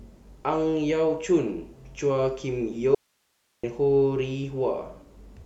Ang Yau Choon Chua Kim Yeow and Ho Rih Hwa